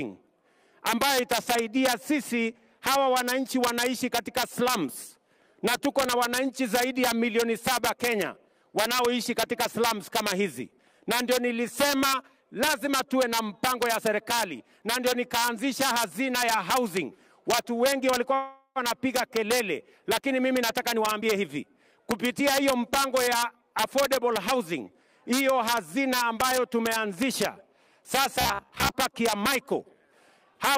ambayo itasaidia sisi hawa wananchi wanaishi katika slums, na tuko na wananchi zaidi ya milioni saba Kenya wanaoishi katika slums kama hizi, na ndio nilisema lazima tuwe na mpango ya serikali, na ndio nikaanzisha hazina ya housing Watu wengi walikuwa wanapiga kelele, lakini mimi nataka niwaambie hivi, kupitia hiyo mpango ya affordable housing, hiyo hazina ambayo tumeanzisha sasa hapa Kiamaiko, hawa